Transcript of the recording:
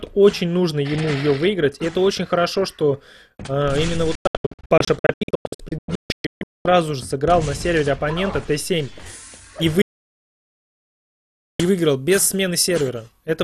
очень нужно ему ее выиграть. И это очень хорошо, что э, именно вот так вот Паша пропикал. То есть предыдущую игру сразу же сыграл на сервере оппонента Т7 и выиграл И выиграл без смены сервера. Это